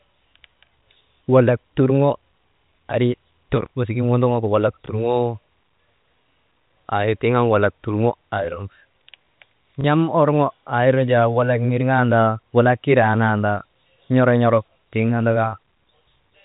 walak turŋo arii wasigin wondoŋaka walak turŋoo aa ir tiŋ andaka walak turŋoo aa irnu ti, n̰am orŋo aa irnu jaa walak nirŋandaa walaa kiraa nandaa, n̰oro n̰oro tiŋ andaka,